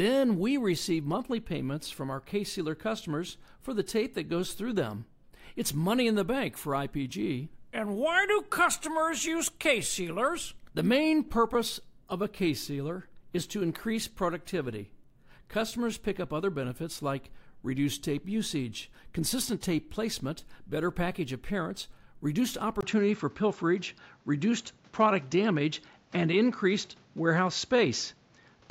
then we receive monthly payments from our case sealer customers for the tape that goes through them. It's money in the bank for IPG. And why do customers use case sealers? The main purpose of a case sealer is to increase productivity. Customers pick up other benefits like reduced tape usage, consistent tape placement, better package appearance, reduced opportunity for pilferage, reduced product damage, and increased warehouse space.